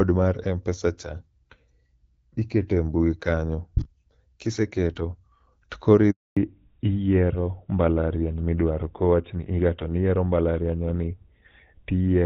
mar Mpesa cha ikete mbui kanyo. Kiseketo to koro idhi iyiero mbalariany midwaro. Kowachni Egerton iyiero mbalariany no ni tiyiero